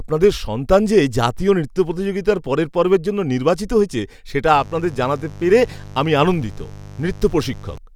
আপনাদের সন্তান যে জাতীয় নৃত্য প্রতিযোগিতার পরের পর্বের জন্য নির্বাচিত হয়েছে সেটা আপনাদের জানাতে পেরে আমি আনন্দিত। নৃত্য প্রশিক্ষক